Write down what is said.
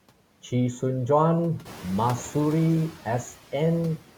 Chee Soon Juan Masuri S N